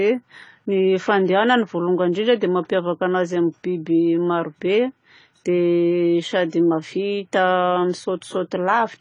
dia ny fandehanany vôlongany indrindra dia mampiavaka azy amin'ny biby marobe dia sady mahavita misôtisôty lavitra